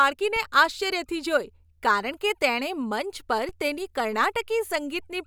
બાળકીને આશ્ચર્યથી જોઈ કારણ કે તેણે મંચ પર તેની કર્ણાટકી સંગીતની